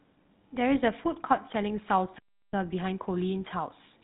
there is a food court selling Salsa behind Coleen's house